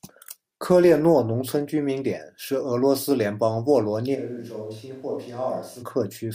科列诺农村居民点是俄罗斯联邦沃罗涅日州新霍皮奥尔斯克区